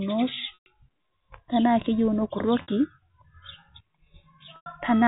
nowun tanaa keyeu nokurokii tanaa